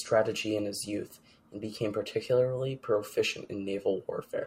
strategy in his youth, and became particularly proficient in naval warfare.